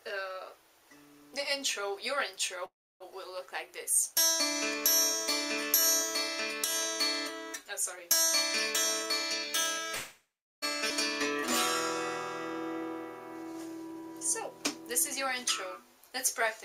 uh, the intro, your intro, will look like this. Oh, sorry. This is your intro. Let's practice.